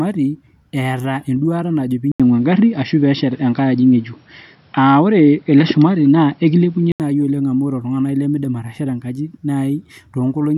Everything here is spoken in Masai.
ropiani aa taa iyata enduata ninyangu enkae gari ashu oiishet enkae aji. Ore ele shumati ekilepunye amuu ore naaji oltunganilimidim atesheta enkaji toonkolongi